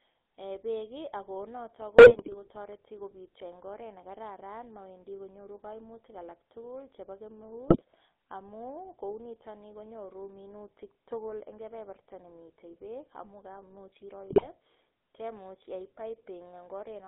um beek ii, ako notok kowendi kotoreti kobityo eng oret ne kararan mowendi konyoru kaimutik alak tugul chebo kemeut, amu kou nitoni konyoru minutik tugul eng kebeberta ne mitei beek, amu kaimuch iro ile, kemuch iyai piping eng oret